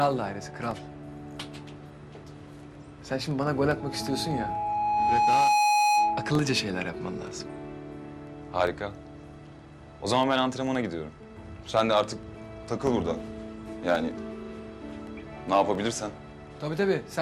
kral dairesi, kral. Sen şimdi bana gol atmak istiyorsun ya, böyle daha akıllıca şeyler yapman lazım. Harika. O zaman ben antrenmana gidiyorum. Sen de artık takıl burada. Yani ne yapabilirsen. Tabii tabii. Sen